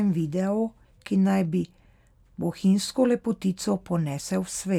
video, ki naj bi bohinjsko lepotico ponesel v